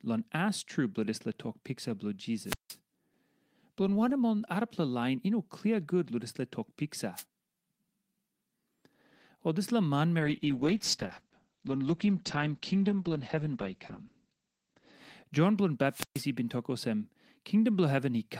lon as true blodisle tok piksa blo Jesus. Blon wanamon arpla lain ino clear good ludisle tok piksa. man Mary, i wait step, lon lukim time kingdom blon heaven by come. John blun ibn tokosem, kingdom blu heaven he come